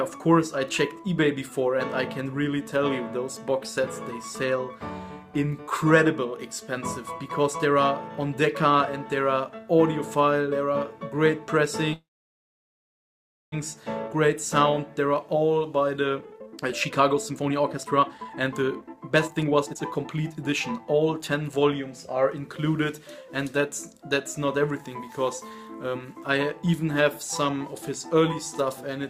of course I checked eBay before and I can really tell you those box sets they sell incredible expensive because there are on Decca and there are audiophile, there are great pressings, great sound, there are all by the uh, Chicago Symphony Orchestra and the best thing was it's a complete edition all 10 volumes are included and that's that's not everything because um, I even have some of his early stuff and